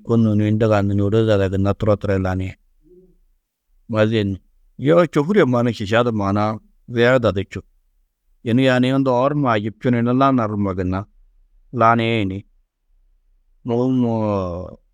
kônuũ ni nduganu ni ôroze ada gunna turo turoo laniĩ. Mazîe nuũ! Yoo čôhure mannu šiša du maana-ã ziyadadu čûo. Yunu yaani unda oor numa ajubčunu ni lanar numa gunna laniĩ ni mûhum